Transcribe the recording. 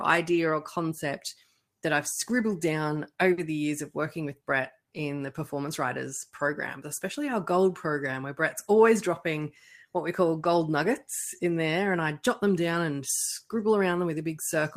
idea or concept that I've scribbled down over the years of working with Brett in the Performance Riders programs, especially our gold program, where Brett's always dropping what we call gold nuggets in there. And I jot them down and scribble around them with a big circle